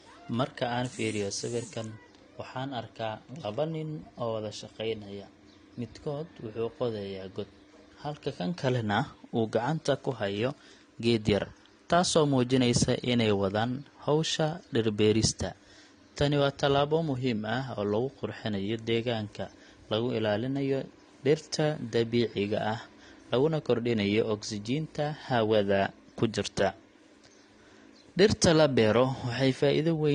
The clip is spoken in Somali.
Marka aan fiiriyo sawirkan, waxaan arkaa laba nin oo wada shaqaynaya. Midkood wuxuu qodayaa god, halka kan kalena uu gacanta ku hayo geed yar, taasoo muujinaysa inay wadaan hawsha dhir-beerista. Tani waa tallaabo muhiim ah oo lagu qurxinayo deegaanka, lagu ilaalinayo dhirta dabiiciga ah, laguna kordhinayo oksijiinta hawada ku jirta. Dhirta la beero waxay faa'iido weyn